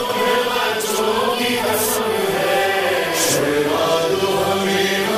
तुम्हें बच्चों की कसम है छुड़वा दो हमें